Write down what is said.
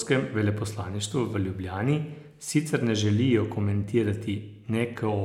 veleposlaništvu v Ljubljani sicer ne želijo komentirati